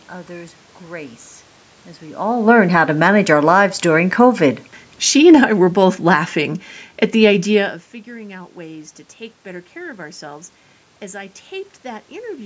others grace as we all learn how to manage our lives during COVID. She and I were both laughing at the idea of figuring out ways to take better care of ourselves as I taped that interview